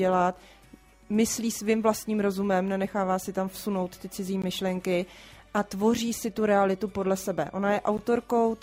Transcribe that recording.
dělat, myslí svým vlastním rozumem, nenechává si tam vsunout ty cizí myšlenky a tvoří si tu realitu podle sebe. Ona je autorkou